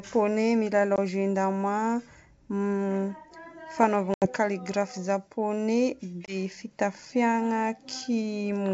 japonais: milalao jeux ndama, fanaovana calligraphe japonais dia fitafiagna kimono.